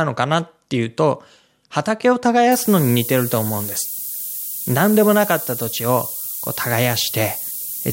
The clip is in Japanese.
のかなっていうと、畑を耕すのに似てると思うんです。何でもなかった土地をこう耕して、